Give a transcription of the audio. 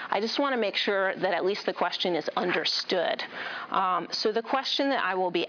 I just wanna make sure that at least the question is understood. Um, so the question that I will be